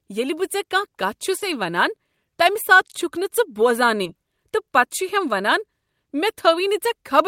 ییٚلہ بہٕ ژےٚ کانٛہہ کتھ چھسے ونان تمہ ساتہٕ چھکھ نہٕ ژٕ بوزانٕے تہٕ پتہٕ چھ ہم ونان مےٚ تھٲوٕے نہٕ ژےٚ خبرٕے۔